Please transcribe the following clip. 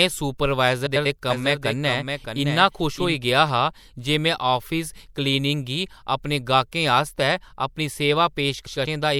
supervisor दे कम्मै कन्नै इन्ना खुश होई गेआ हा जे में आफिस क्लीनिंग गी अपने गाह्कें आस्तै अपनी सेवा पेशकशें दा